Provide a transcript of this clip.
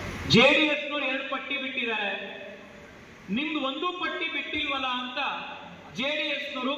J D ಎಸ್ನವ್ರು ಎರಡು ಪಟ್ಟಿ ಬಿಟ್ಟಿದ್ದಾರೆ ನಿಮ್ದು ಒಂದು ಪಟ್ಟಿ ಬಿಟ್ಟಿಲ್ವಲ್ಲ ಅಂತ ಜೆ ಡಿ ಎಸ್ನವರು